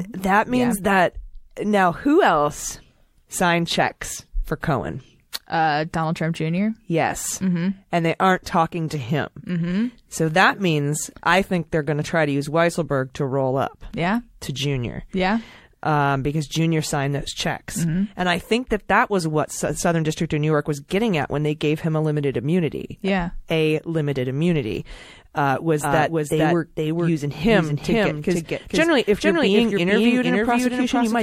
That means yeah. that now who else signed checks for Cohen? Uh, Donald Trump Jr. Yes, mm-hmm. and they aren't talking to him. Mm-hmm. So that means I think they're going to try to use Weisselberg to roll up. Yeah, to Jr. Yeah, um, because Junior signed those checks. Mm-hmm. And I think that that was what S- Southern District of New York was getting at when they gave him a limited immunity. Yeah. A limited immunity uh, was that they were using him to get because generally if you're being interviewed in a prosecution you might